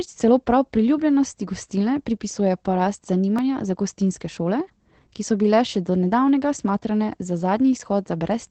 celo prav priljubljenosti Gostilne pripisuje porast zanimanja za gostinske šole, ki so bile še do nedavnega smatrane za zadnji izhod za